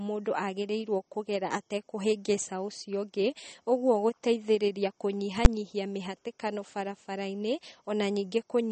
mũndũ agĩrĩirwo kũgera atekũhĩngĩca ũcio ũngĩ, ũguo gũteithĩrĩria kũnyihanyihia mĩhatĩkano barabarainĩ, ona ningĩ